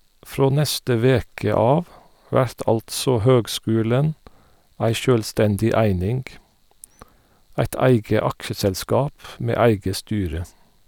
Frå neste veke av vert altså høgskulen ei sjølvstendig eining , eit eige aksjeselskap med eige styre.